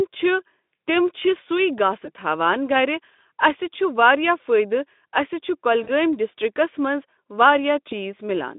چھ تم چھ سے گاسہٕ تھاوان گر اَسہ چھ واریاہ فٲٖیدٕ اسہ چھ کۄلگٲمۍ ڈسٹرکس منٛز واریاہ چیٖز میلان۔